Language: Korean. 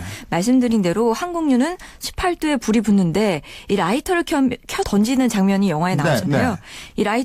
말씀드린 대로 한국유는 38도에 불이 붙는데 이 라이터를 켜, 던지는 장면이 영화에 네, 나오잖아요. 네, 네. 이